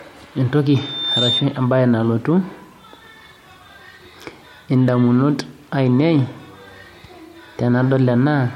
entoki arashu ebae nalotu, indamunot ainei tenadol ena,